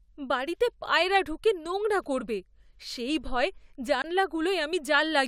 বাড়িতে পায়রা ঢুকে নোংরা করবে, সেই ভয়ে জানলাগুলোয় আমি জাল